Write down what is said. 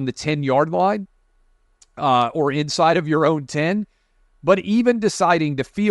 the 10 yard line uh, or inside of your own 10. But even deciding to field